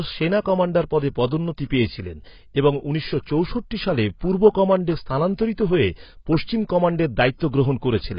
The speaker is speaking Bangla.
সেনা কমান্ডার পদে পদোন্নতি পেয়েছিলেন এবং উনিশশো চৌষট্টি সালে পূর্ব কমান্ডে স্থানান্তরিত হ’য়ে, পশ্চিম কমান্ডের দায়িত্ব গ্রহণ করেছিলেন।